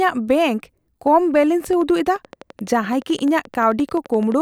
ᱤᱧᱟᱜ ᱵᱮᱝᱠ ᱠᱚᱢ ᱵᱮᱞᱮᱱᱥᱼᱮ ᱩᱫᱩᱜ ᱮᱫᱟ ? ᱡᱟᱦᱟᱭ ᱠᱤ ᱤᱧᱟᱜ ᱠᱟᱹᱣᱰᱤ ᱠᱚ